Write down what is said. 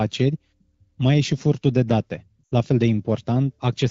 afaceri, mai e și furtul de date la fel de important, accesarea